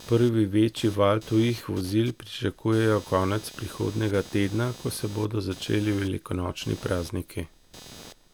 Prvi večji val tujih vozil pričakujejo konec prihodnjega tedna, ko se bodo začeli velikonočni prazniki.